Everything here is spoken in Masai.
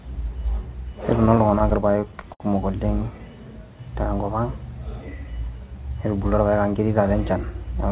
etuno iltung'anak kumok irpayek oleng tenkop ang netubulutua irpayek amu ketii taata enchan niaku